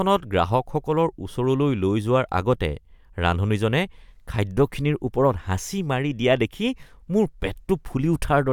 গ্ৰাহকসকলৰ ওচৰলৈ লৈ যোৱাৰ আগতে ৰান্ধনীজনে খাদ্যখিনিৰ ওপৰত হাঁচি মাৰি দিয়া দেখি মোৰ পেটটো ফুলি উঠাৰ